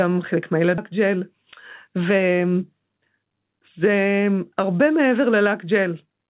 חלק מהילדות לק ג'ל וזה הרבה מעבר ללק ג'ל.